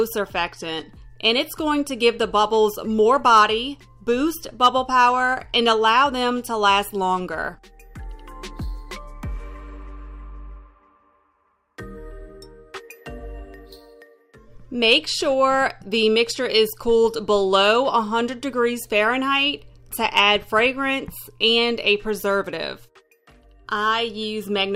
co-surfactant, and it's going to give the bubbles more body, boost bubble power, and allow them to last longer. Make sure the mixture is cooled below 100 degrees Fahrenheit to add fragrance and a preservative. I use